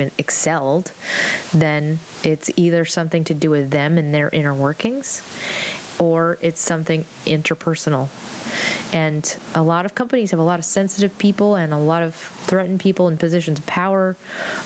you excelled, then it's either something to do with them and their inner workings, or it's something interpersonal. And a lot of companies have a lot of sensitive people and a lot of threatened people in positions of power,